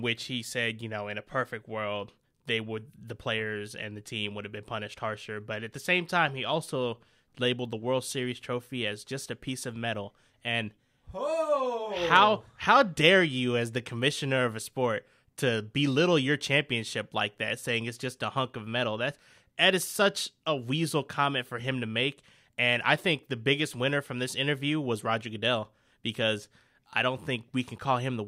which he said, you know, in a perfect world, they would the players and the team would have been punished harsher. But at the same time, he also labeled the World Series trophy as just a piece of metal and Oh. How how dare you as the commissioner of a sport to belittle your championship like that, saying it's just a hunk of metal. That that is such a weasel comment for him to make. And I think the biggest winner from this interview was Roger Goodell because I don't think we can call him the